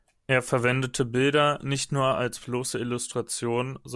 Er verwendete Bilder nicht nur als bloße Illustration,